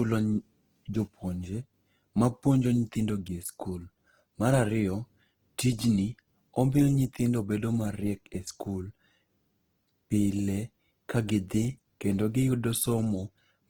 jopuonjre mapuonjo nyithindogi e skul. Mar ariyo, tijni, omiyo nyithindo bedo mariek e skul pile ka gidhi kendo giyudo somo